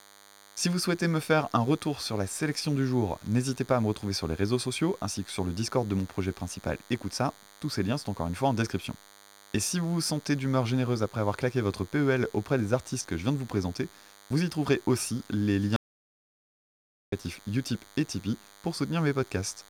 Si vous souhaitez me faire un retour sur la sélection du jour, n'hésitez pas à me retrouver sur les réseaux sociaux ainsi que sur le Discord de mon projet principal Écoute ça, tous ces liens sont encore une fois en description. Et si vous vous sentez d'humeur généreuse après avoir claqué votre PEL auprès des artistes que je viens de vous présenter, vous y trouverez aussi les liens participatif Utip et Tipeee pour soutenir mes podcasts.